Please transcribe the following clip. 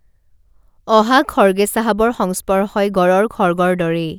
অহা খৰ্গে চাহাবৰ স্পৰ্শই গঁড়ৰ খৰ্গৰ দৰেই